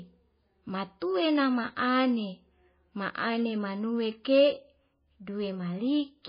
matuwe nama'ane ma'ane manuwe ke duwe maliki